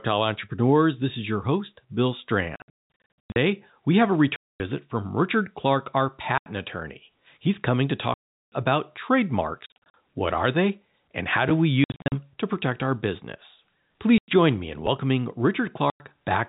reptile entrepreneurs. This is your host, Bill Strand. Today, we have a return visit from Richard Clark, our patent attorney. He's coming to talk about trademarks. What are they, and how do we use them to protect our business? Please join me in welcoming Richard Clark back